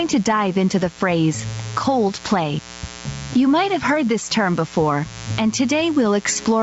to dive into the phrase cold play. You might have heard this term before, and today we'll explore